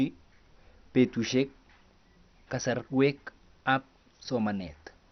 petushek kasarwek ab somanet